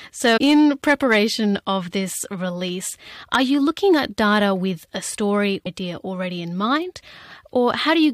So, in preparation of this release, are you looking at data with a story idea already in mind? Or how do you